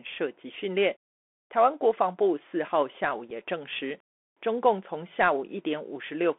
射击训练。台湾国防部四号下午也证实，中共从下午一点五十六